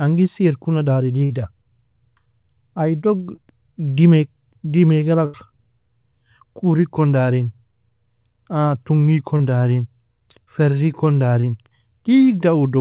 Angisi irkouna dari digda ay dog dime dime galagar koori kon darin, a tungi kon darin, ferri kon darin, digda uo